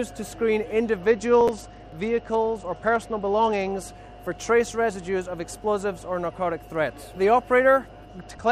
to screen individuals, vehicles, or personal belongings for trace residues of explosives or narcotic threats. The operator to collect